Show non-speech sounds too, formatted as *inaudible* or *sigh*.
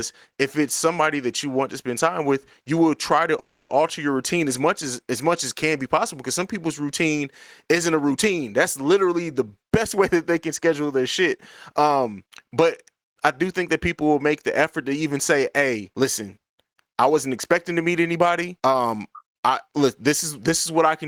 if it's somebody that you want to spend time with, you will try to alter your routine as much as as much as can be possible because some people's routine isn't a routine. That's literally the best *laughs* way that they can schedule their shit. Um, but I do think that people will make the effort to even say, "Hey, listen, I wasn't expecting to meet anybody. Um, I look, this is this is what I can